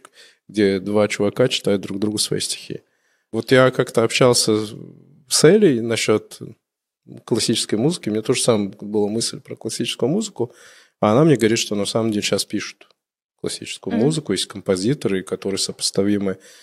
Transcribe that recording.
где два чувака читают друг другу свои стихи. Вот я как-то общался с Элей насчет классической музыки. У меня тоже сам была мысль про классическую музыку, а она мне говорит, что на самом деле сейчас пишут классическую mm-hmm. музыку, есть композиторы, которые сопоставимы